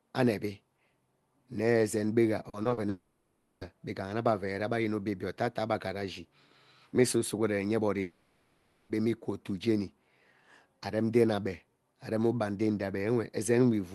aneri mme ezengbegha or ebe avare nne ezen gbega or mme oven or mme oven evevere gbega ighaha mme ebe avevere ebe ayene obie obie otata gbega ebe ghot ashi misi sughimen enye ebe oriri ebe akwu ofu jeni adem ren ebe arem ugba udede abewe ezen we ivuu